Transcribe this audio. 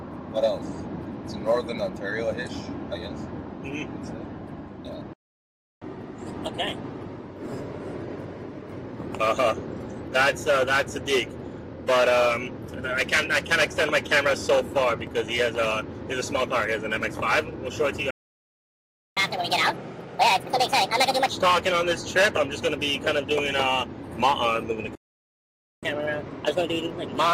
what else? It's northern Ontario ish, I guess. Mm-hmm. yeah. Okay. Uh huh. That's uh, that's a dig, but um, I can't I can't extend my camera so far because he has a he's a small car. He has an MX5. We'll show it to you after when we get out. But yeah, it's, it's gonna be exciting. I'm not gonna do much talking on this trip. I'm just gonna be kind of doing uh, mo- uh moving the camera around. I was gonna do like